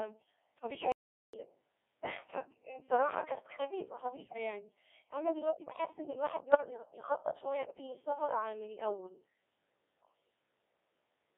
مفيش عيال فبصراحة كانت خفيفة خفيفة يعني أما دلوقتي بحس إن الواحد بيقعد يخ- يخطط شوية كتير للسفر عن الأول